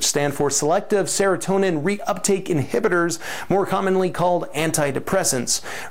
stand for selective serotonin reuptake inhibitors, more commonly called antidepressants.